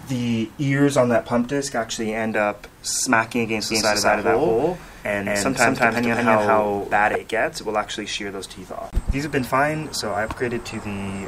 the ears on that pump disc actually end up smacking against the side of that hole. And sometimes, depending on how bad it gets, it will actually shear those teeth off. These have been fine, so I upgraded to the